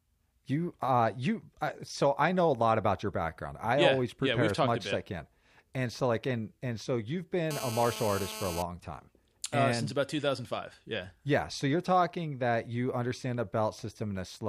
You, uh, you. Uh, so I know a lot about your background. I yeah, always prepare yeah, as much as I can, and so like, and and so you've been a martial artist for a long time. Uh, since about 2005, yeah. Yeah, so you're talking that you understand a belt system and a slow